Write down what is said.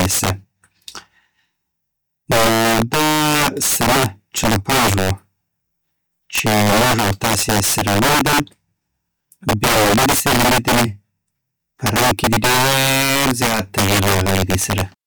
نیسه نو دا سنه چهل پنج وو چی موږ تاسی سره ولیدل بیا مو نه دی سره لیدلی په رنګ کی دی ډیر زیات تغیر راغلی دی سره